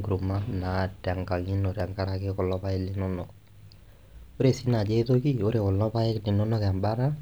inakurma tenkang ino tenkaraki kulo paek linonok ,ore si enkae toki tenipik kulo paek linonok embata